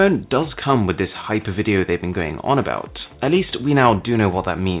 phone does come with this hyper video they've been going on about. At least we now do know what that